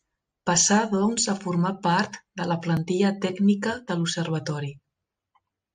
Passà doncs a formar part de la plantilla tècnica de l'observatori.